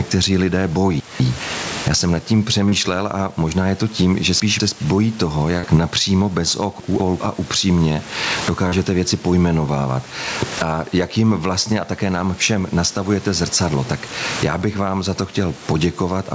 někteří lidé bojí. Já jsem nad tím přemýšlel a možná je to tím, že se spíš bojí toho, jak napřímo, bez okolků a upřímně dokážete věci pojmenovávat. A jak jim vlastně a také nám všem nastavujete zrcadlo. Tak já bych vám za to chtěl poděkovat a